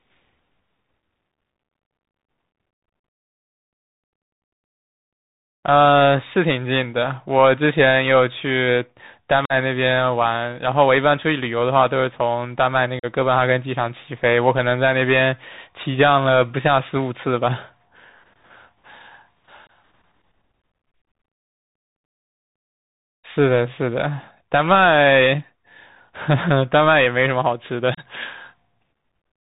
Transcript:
呃，是挺近的。我之前也有去丹麦那边玩，然后我一般出去旅游的话，都是从丹麦那个哥本哈根机场起飞。我可能在那边起降了不下十五次吧。是的，是的，丹麦，丹麦也没什么好吃的。